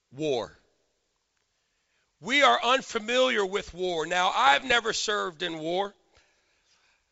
war. We are unfamiliar with war. Now, I've never served in war,